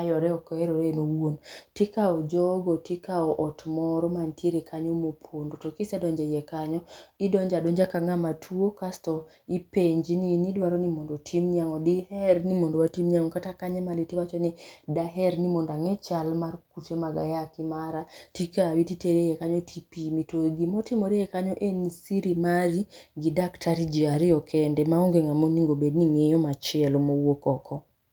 ok oherore en owuon. To ikawo jogo, to ikawo ot moro mantiere kanyo mopondo to ka isedonjo eiye kanyo, idonjo adonja kang'ama tuo, kasto ipenji ni in idwaro ni mondo otimni ang'o. Diher ni mondo watimni ang'o, kanye madi tiwacho ni daher ni mondo ang'e chal mar kute mag ayaki mara. Tikawi titeri eiye kanyo tipimi, to gima otimore eiye kanyo en siri mari gi daktari ji ariyo kende maonge ng'ama onego bed ning'eyo machielo mowuok oko.